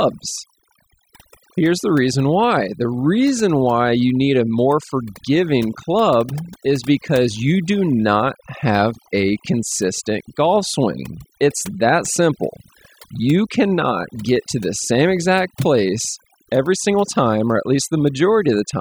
clubs. Here's the reason why. The reason why you need a more forgiving club is because you do not have a consistent golf swing. It's that simple. You cannot get to the same exact place every single time, or at least the majority of the